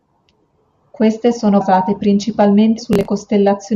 Queste sono basate principalmente sulle costellazioni